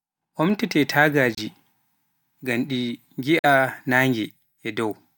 Omtete tagaaji ngam ɗi ngiaa nnage e dow.